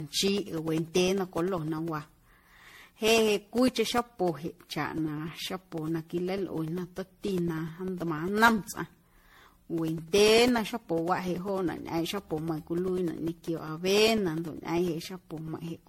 canchiiꞌ ee wendyee nnom colo na waa jeꞌ jeꞌ cwiicheⁿ xapo jeꞌ chaꞌ na xapo na quilalꞌue na tomti na ntmaⁿ nnom tsꞌaⁿ wendyee nnom xapowaꞌ jeꞌ joonaꞌ ñꞌeeⁿꞌ xapomeiⁿꞌ cwiluiinaꞌ ñequio avena ndoꞌ ñꞌeeⁿꞌ xapomeiⁿꞌ jeꞌ